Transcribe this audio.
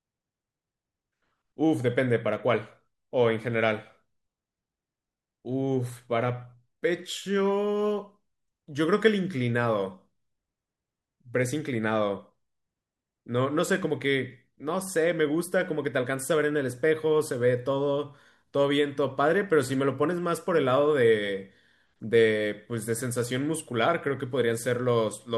Uf, depende, ¿para cuál? O en general. Uf, para pecho, yo creo que el inclinado, press inclinado. No, no sé, como que, no sé, me gusta, como que te alcanzas a ver en el espejo, se ve todo, todo bien, todo padre, pero si me lo pones más por el lado de, de, pues, de sensación muscular, creo que podrían ser los, los